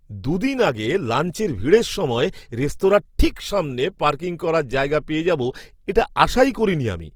দু দিন আগে, লাঞ্চের ভিড়ের সময়ে রেস্তোরাঁর ঠিক সামনে পার্কিং করার জায়গা পেয়ে যাব এটা আশাই করিনি আমি!